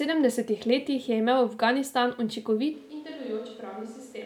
sedemdesetih letih je imel Afganistan učinkovit in delujoč pravni sistem.